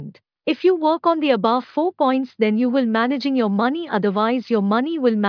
month. If you work on the above four points then you will managing your money otherwise your money will